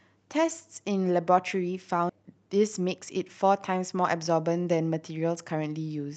tests in the laboratory found this makes it four times more absorbent than materials currently used